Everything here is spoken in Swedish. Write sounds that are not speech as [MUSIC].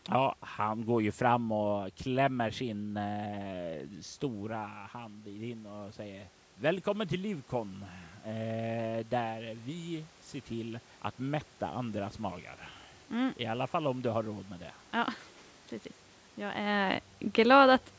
Ja, han går ju fram och klämmer sin eh, stora hand i din och säger Välkommen till Livkon eh, där vi ser till att mätta andras magar. Mm. I alla fall om du har råd med det. Ja, [LAUGHS] precis. Jag är glad att